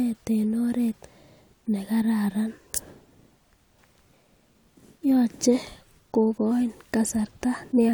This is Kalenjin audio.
en oreet nekararan ,yoche kogoin kasarta